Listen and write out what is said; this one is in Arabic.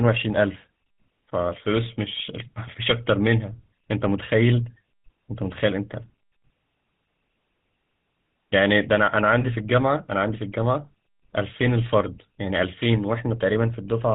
220 الف فالفلوس مش مفيش اكتر منها انت متخيل انت متخيل انت يعني ده انا انا عندي في الجامعه انا عندي في الجامعه 2000 الفرد يعني 2000 واحنا تقريبا في الدفعه